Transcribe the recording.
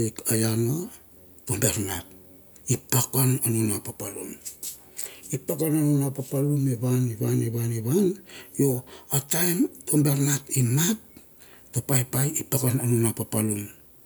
lik a yana tobernat i pakan a nuna papalum. I pakan a nung papalun i wan i wan i wan. Yo a time tobermat i mat, topaipai i pakan a nuna papalun